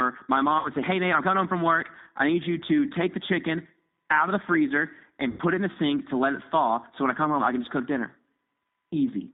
my mom would say, Hey, Nate, I'm coming home from work. I need you to take the chicken out of the freezer and put it in the sink to let it thaw so when I come home, I can just cook dinner. Easy.